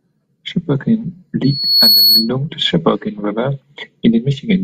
Sheboygan liegt an der Mündung des Sheboygan River in den Michigansee.